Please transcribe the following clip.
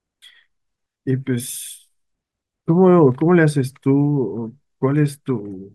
y pues, ¿cómo, cómo le haces tú? ¿Cuál es tu,